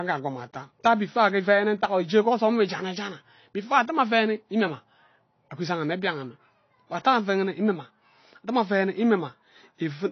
aja kwam atah ntage before ari ifene aje ntake nne ije ke ozom nwo ijana ijana before ata amme afeni imme ma akwo izaga mme mbian ame ate amma afene ime mma ate ame afeni ime mma ifu